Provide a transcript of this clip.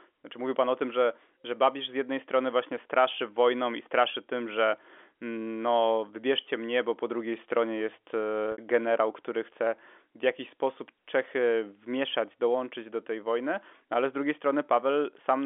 znaczy mówił pan o tym, że, że Babisz z jednej strony właśnie straszy wojną i straszy tym, że mm, no wybierzcie mnie, bo po drugiej stronie jest e, generał, który chce w jakiś sposób Czechy wmieszać, dołączyć do tej wojny, ale z drugiej strony Paweł sam